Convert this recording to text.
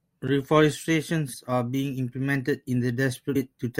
Reforestation schemes are being implemented in a desperate bid to